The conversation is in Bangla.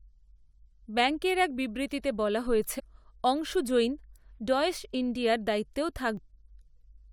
ব্যাঙ্কের এক বিবৃতিতে বলা হয়েছে, অংশু জৈন, ডয়েশ ইণ্ডিয়ার দায়িত্বেও থাকবেন